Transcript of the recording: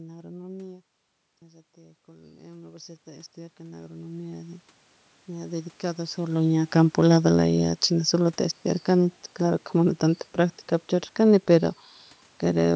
agronomia chashnallatak kuna universidadpi estudiarkani agronomia ña dedicado ña campo lado laya chay solota estudiarkani claro mana tanto practicapi churarcani pero pero